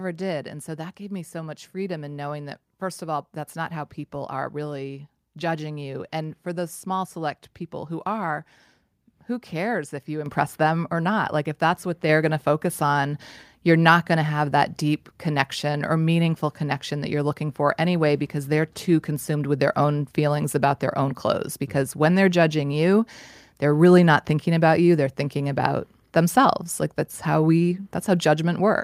did. And so that gave me so much freedom in knowing that, first of all, that's not how people are really judging you. And for those small select people who are, who cares if you impress them or not? Like, if that's what they're going to focus on, you're not going to have that deep connection or meaningful connection that you're looking for anyway because they're too consumed with their own feelings about their own clothes. Because when they're judging you, they're really not thinking about you, they're thinking about themselves. Like that's how we that's how judgment works,